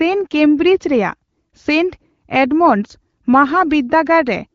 ᱥᱮᱱ ᱠᱮᱢᱵᱤᱨᱤᱡ ᱨᱮᱭᱟᱜ saint Edmund's ᱢᱟᱦᱟᱵᱤᱫᱽᱫᱟᱹᱜᱟᱲ ᱨᱮ